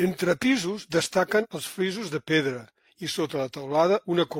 Entre pisos destaquen els frisos de pedra i, sota la teulada, una